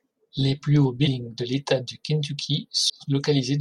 Les plus hauts buildings de l'État du Kentucky sont localisés dans